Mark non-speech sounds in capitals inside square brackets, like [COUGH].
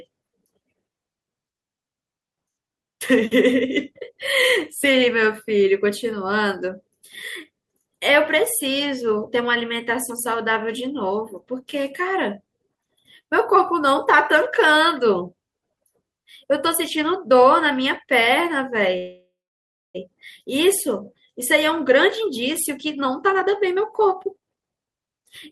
[LAUGHS] Sim, meu filho, continuando. Eu preciso ter uma alimentação saudável de novo, porque, cara, meu corpo não tá tancando. Eu tô sentindo dor na minha perna, velho. Isso, isso aí é um grande indício que não tá nada bem meu corpo.